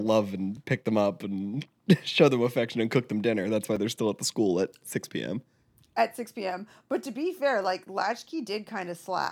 mm. love and pick them up and show them affection and cook them dinner. That's why they're still at the school at 6 p.m. At 6 p.m. But to be fair, like Latchkey did kind of slap